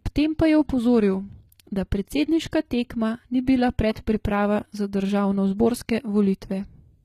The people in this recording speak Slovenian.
tem pa je opozoril, da predsedniška tekma ni bila predpriprava za državnozborske volitve.